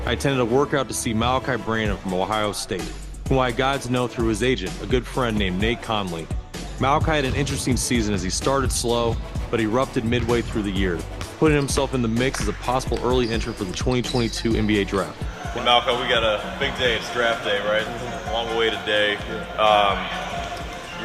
I attended a workout to see Malaki Branham from Ohio State, who I got to know through his agent, a good friend named Nate Conley. Malaki had an interesting season as he started slow, but erupted midway through the year, putting himself in the mix as a possible early entrant for the 2022 NBA Draft. Hey, Malco, we got a big day. It's draft day, right? Long way today. Um,